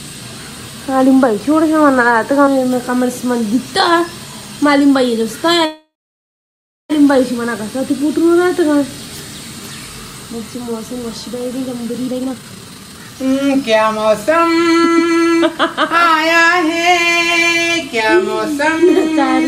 alimbaisi orang sama nak tu kami kamar semal dita malimbai je setai alimbaisi mana kata tu putru na tu kan मौसम मौसम वश रहेगी गंभीरी रहेगी ना क्या मौसम आया है क्या मौसम